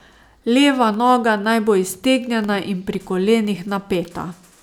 Leva noga naj bo iztegnjena in pri kolenih napeta.